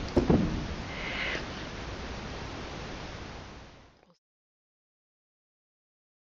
We'll sell uh, two of